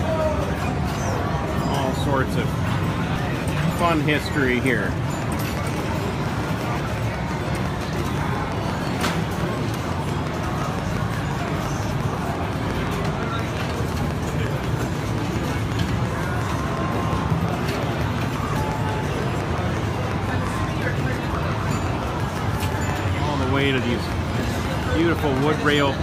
All sorts of fun history here. rail